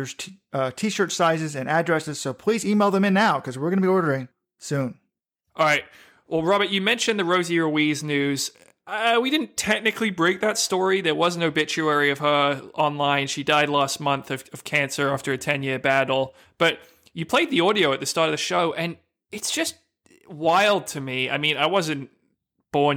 t- uh, shirt sizes and addresses. So please email them in now because we're going to be ordering soon. All right. Well, Robert, you mentioned the Rosie Ruiz news uh, we didn't technically break that story. There was an obituary of her online. She died last month of, of cancer after a 10 year battle. But you played the audio at the start of the show, and it's just wild to me. I mean, I wasn't born